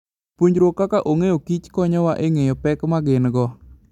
Puonjruok kaka ong'eyo kich konyowa ng'eyo pek ma gin go.